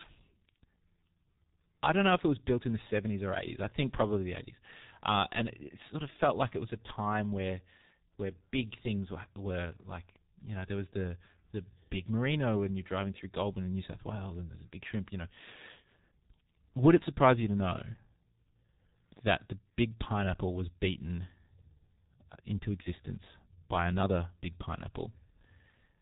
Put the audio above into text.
I don't know if it was built in the 70s or 80s. I think probably the 80s. Uh, and it, it, sort of felt like it was a time where where big things were, were like, you know, there was the the big merino when you're driving through Goulburn in New South Wales and there's a big shrimp, you know. Would it surprise you to know that the big pineapple was beaten uh, into existence by another big pineapple